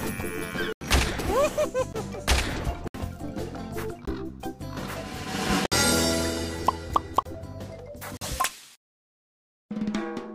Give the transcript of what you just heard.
ha ha!